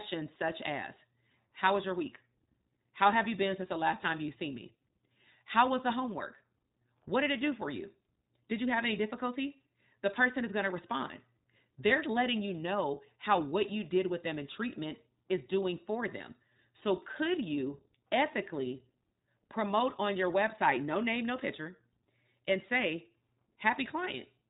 session such as How was your week? How have you been since the last time you've seen me? How was the homework? What did it do for you? Did you have any difficulty? The person is going to respond. They're letting you know how what you did with them in treatment is doing for them. So, could you ethically promote on your website, no name, no picture, and say, Happy client?